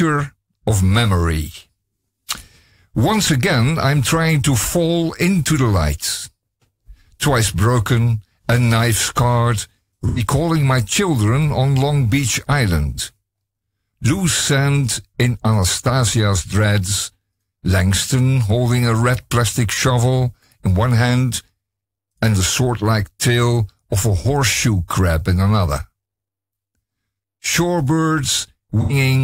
of Memory. Once again, I'm trying to fall into the light. Twice broken, a knife scarred, recalling my children on Long Beach Island. Loose sand in Anastasia's dreads, Langston holding a red plastic shovel in one hand and the sword-like tail of a horseshoe crab in another. Shorebirds winging